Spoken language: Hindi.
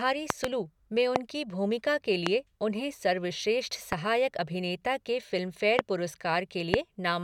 "तुम्हारी सुलु" में उनकी भूमिका के लिए उन्हें सर्वश्रेष्ठ सहायक अभिनेता के फ़िल्मफ़ेयर पुरस्कार के लिए